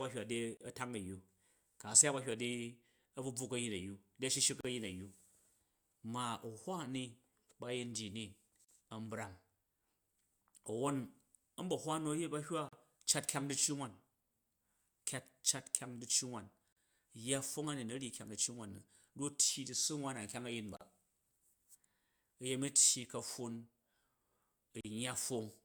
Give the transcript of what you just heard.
ba byna di a̱ tang a̱yyu, ku a̱syak ba hywa di a̱brabrak a̱yin a̱yyu di a̱shishik a̱yin a̱yyu. A̱huhwa a̱ni bayin ndyi ni a̱n brang. A̱won a̱mbalwa nu̱ a̱ yet ba hywa, cat kyang du̱ccu wan, kyat, cat kyang du̱ccu wan, yya pfong a nu na̱ ryi kyang du̱ccu wanni ryuk tyi a̱ssuwan an kyang a̱yin ba, uyemu tyi ka̱pffun n yya pfong.